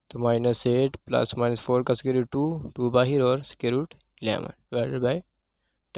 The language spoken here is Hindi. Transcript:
तो minus eight plus minus four का स्केयर रूट टू टू बाहर और square root eleven divided by